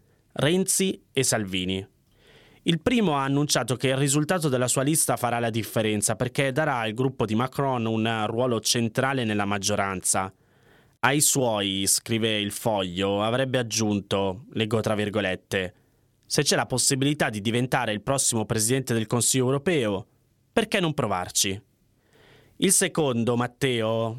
Renzi e Salvini. Il primo ha annunciato che il risultato della sua lista farà la differenza perché darà al gruppo di Macron un ruolo centrale nella maggioranza. Ai suoi, scrive il foglio, avrebbe aggiunto, leggo tra virgolette, se c'è la possibilità di diventare il prossimo presidente del Consiglio europeo, perché non provarci? Il secondo, Matteo